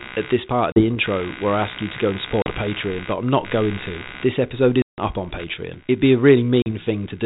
at this part of intro where I ask you to go and support the Patreon, but I'm not going to. This episode up on Patreon. It'd be a really mean thing to